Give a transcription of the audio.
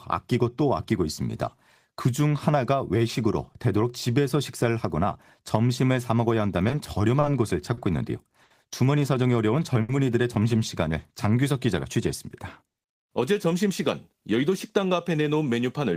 아끼고 또 아끼고 있습니다. 그 중 하나가 외식으로 되도록 집에서 식사를 하거나 점심을 사 먹어야 한다면 저렴한 곳을 찾고 있는데요. 주머니 사정이 어려운 젊은이들의 점심시간을 장규석 기자가 취재했습니다. 어제 점심시간 여의도 식당 앞에 내놓은 메뉴판을